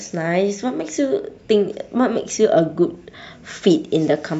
that's nice what makes you think what makes you a good fit in the